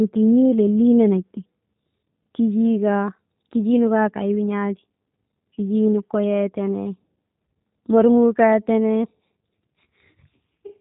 tii n̰uu lolii nenek ti kijii kaa, kijii nu kaa kay win̰aa ti,. Kijiinu koyee tene mormuu kaa tene,